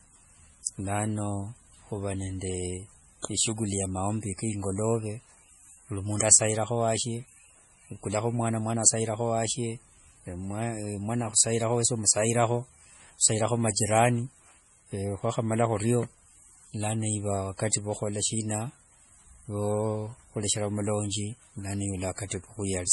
lano huba nende ishughuli ya maombi ka ingolobe vuli mundu ashailaho washie, hubukulaho mwana ashailaho washie, mwana ahusailaho wesi omusailaho, husailaho majirani, hwahamala huryo lano iba wakati bwa huhola shina bwa huleshela mulonji na iula wakati bwa hweyalishia